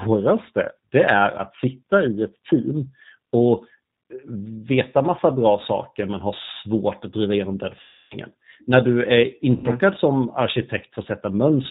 svåraste det är att sitta i ett team och veta massa bra saker men ha svårt att driva igenom den förändringen. När du är inplockad mm. som arkitekt för att sätta mönster